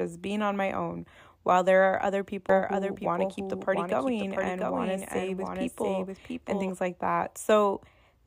just being on my own while there are other people who want to keep the party going and want to stay with people and things like that. So,